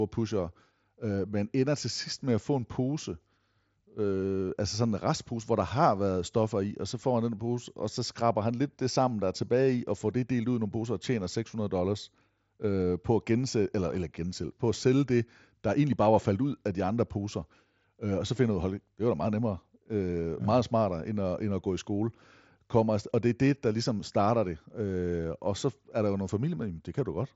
pusher, øh, men ender til sidst med at få en pose, øh, altså sådan en restpose, hvor der har været stoffer i, og så får han den pose, og så skraber han lidt det sammen, der er tilbage i, og får det delt ud i nogle poser og tjener 600 dollars øh, på at gensælge, eller, eller gensælge, på at sælge det, der egentlig bare var faldet ud af de andre poser. Øh, og så finder du, hold det var da meget nemmere, øh, ja. meget smartere, end at, end at gå i skole kommer og det er det, der ligesom starter det. Øh, og så er der jo noget familie med, jamen, det kan du godt.